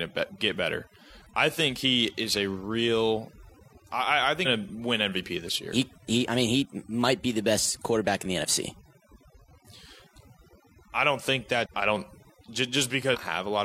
going to be- get better. I think he is a real. I, I think going to win MVP this year. He, he, I mean, he might be the best quarterback in the NFC. I don't think that's I don't just because not have a lot